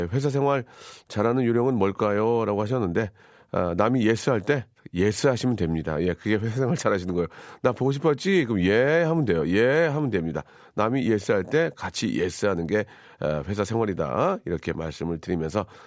예 회사 생활 잘하는 요령은 뭘까요?라고 하셨는데 어, 남이 예스 할때 예스 하시면 됩니다. 예, 그게 회사생활잘 하시는 거예요. 나 보고 싶었지? 그럼 예 하면 돼요. 예 하면 됩니다. 남이 예스 할 때 같이 예스 하는 게 어, 회사 생활이다. 이렇게 말씀을 드리면서